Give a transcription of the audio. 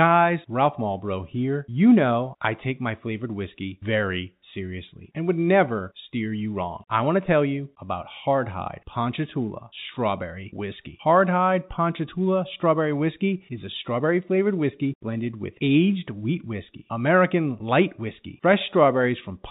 Guys, Ralph Malbrough here. You know I take my flavored whiskey very seriously and would never steer you wrong. I want to tell you about Hardhide Ponchatoula Strawberry Whiskey. Hardhide Ponchatoula Strawberry Whiskey is a strawberry flavored whiskey blended with aged wheat whiskey, American light whiskey, fresh strawberries from